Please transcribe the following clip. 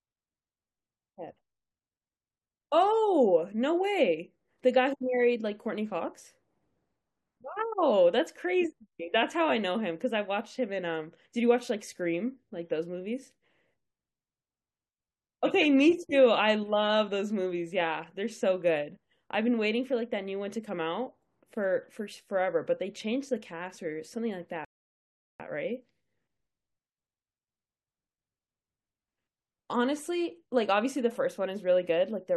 Yeah. Oh, no way. The guy who married like Courtney Cox? Wow, that's crazy. That's how I know him because I watched him in, um, did you watch like Scream, like those movies? Okay, me too. I love those movies. Yeah, they're so good. I've been waiting for like that new one to come out for for forever, but they changed the cast or something like that, right? Honestly, like obviously the first one is really good, like the